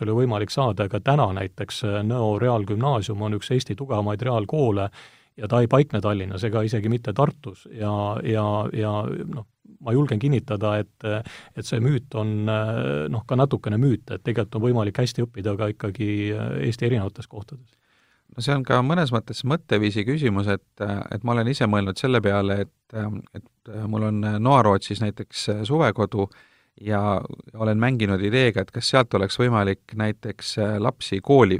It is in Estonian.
oli võimalik saada, aga täna näiteks Nõo Reaalgümnaasium on üks Eesti tugevamaid reaalkoole ja ta ei paikne Tallinnas ega isegi mitte Tartus ja, ja, ja noh, ma julgen kinnitada, et, et see müüt on noh, ka natukene müüt, et tegelikult on võimalik hästi õppida ka ikkagi Eesti erinevates kohtades. no see on ka mõnes mõttes mõtteviisi küsimus, et, et ma olen ise mõelnud selle peale, et, et mul on Noarootsis näiteks suvekodu ja olen mänginud ideega, et kas sealt oleks võimalik näiteks lapsi kooli